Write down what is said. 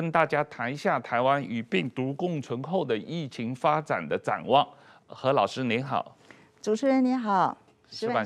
大家谈一下台湾与病毒共存后的疫情发展的展望。何老师您好，主持人您好。石板